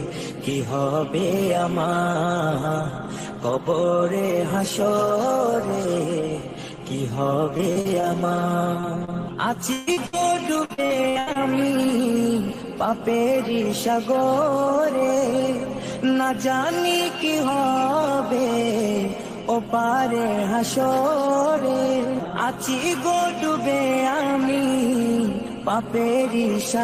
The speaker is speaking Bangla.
কি হবে আমার কবরে হাসরে কি হবে আমার আছি গো ডুবে আমি পাপেরি সাগরে না জানি কি হবে ও পারে হাসরে আছি গো ডুবে আমি পাপেরি